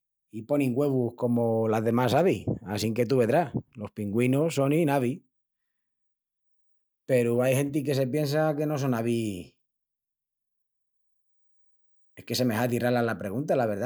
i ponin güevus comu las demás avis assinque tú vedrás, los pingüinus sonin avís. Peru, ai genti que se piensa que no son avis? Es que se me hazi rala la pregunta, la verdá.